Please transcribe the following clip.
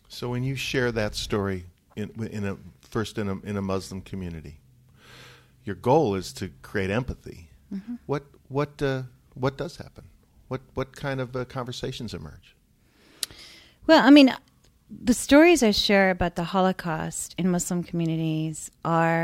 So when you share that story in, in a first in a in a Muslim community, your goal is to create empathy. Mm-hmm. What what uh, what does happen? What what kind of uh, conversations emerge? Well, I mean, the stories I share about the Holocaust in Muslim communities are